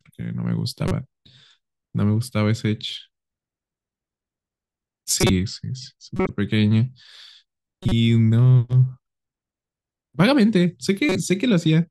porque no me gustaba, no me gustaba ese hecho. Sí, sí, sí, súper pequeña. Y no. Vagamente, sé que, sé que lo hacía.